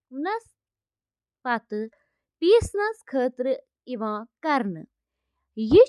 شٲمِل چھِ: جعل سازی تہٕ کلپنگ رُکاوٕنۍ، بوزنہٕ